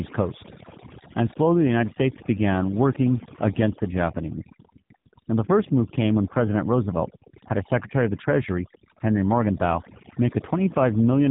coast. And slowly, the United States began working against the Japanese. Now, the first move came when President Roosevelt had his Secretary of the Treasury, Henry Morgenthau, make a $25 million